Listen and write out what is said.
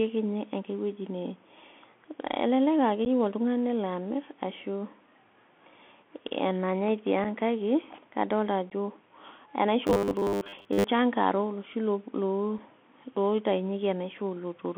akeyie ae wueji.ne elelk aakeyieu oltungani nelo amir ashu enanyae tiang kake kadoolta ajo enaaisho oolotorok. ilchangaro iloshi loitayunyieki enaisho oolotorok.